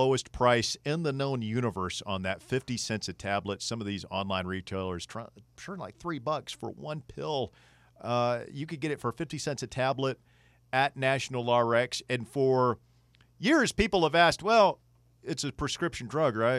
lowest price in the known universe on that 50 cents a tablet. Some of these online retailers, try, like three bucks for one pill. Uh, you could get it for 50 cents a tablet at National RX. And for years, people have asked, well, it's a prescription drug, right?